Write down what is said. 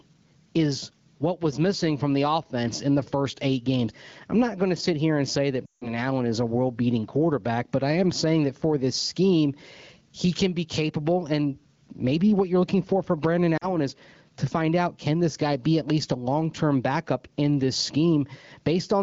is what was missing from the offense in the first eight games. I'm not going to sit here and say that Allen is a world beating quarterback, but I am saying that for this scheme, he can be capable. And maybe what you're looking for for Brandon Allen is to find out can this guy be at least a long term backup in this scheme? Based on